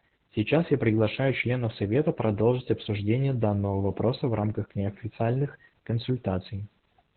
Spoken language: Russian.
Сейчас я приглашаю членов Совета продолжить обсуждение данного вопроса в рамках неофициальных консультаций.